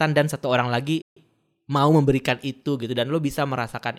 dan satu orang lagi mau memberikan itu gitu dan lo bisa merasakan